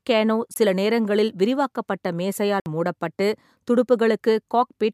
canoe சில நேரங்களில் விரிவாக்கப்பட்ட மேசையால் மூடப்பட்டு, துடுப்புகளுக்கு 'காக்பிட்'